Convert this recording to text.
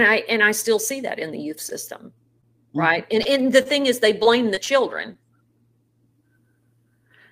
i and i still see that in the youth system mm. right and and the thing is they blame the children